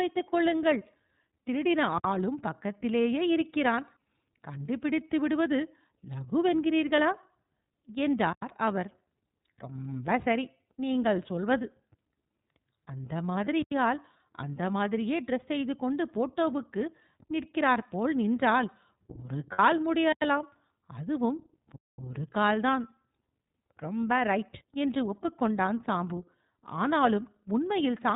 வைத்துக் கொள்ளுங்கள் திருடின ஆளும் பக்கத்திலேயே இருக்கிறான் கண்டுபிடித்து விடுவது லகுவென்கிறீர்களா என்றார் அவர் ரொம்ப சரி நீங்கள் சொல்வது அந்த மாதிரியால் அந்த மாதிரியே ட்ரெஸ் செய்து கொண்டு போட்டோவுக்கு நிற்கிறார் போல் நின்றால் ஒரு கால் முடியலாம் அதுவும் ஒரு கால்தான் ரொம்ப ரைட் என்று ஒப்புக்கொண்டான் சாம்பு ஆனாலும் உண்மையில்